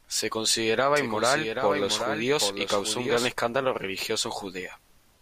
Se consideraba inmoral por los judíos y causó un gran escándalo religioso en Judea.